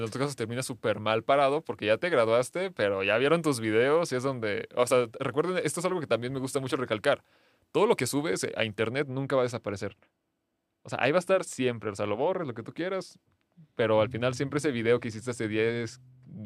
otros casos termina súper mal parado porque ya te graduaste, pero ya vieron tus videos y es donde, o sea, recuerden, esto es algo que también me gusta mucho recalcar. Todo lo que subes a internet nunca va a desaparecer. O sea, ahí va a estar siempre, o sea, lo borres, lo que tú quieras, pero al final siempre ese video que hiciste hace 10,